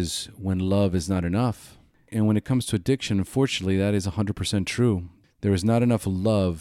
is When Love Is Not Enough. And when it comes to addiction, unfortunately, that is 100% true. There is not enough love